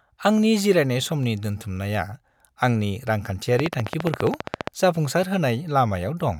आंनि जिरायनाय समनि दोनथुमनाया आंनि रांखान्थियारि थांखिफोरखौ जाफुंसारहोनाय लामायाव दं।